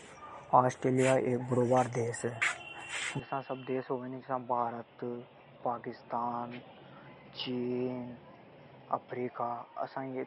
ऑस्ट्रेलिया एक बड़ों भार देश है।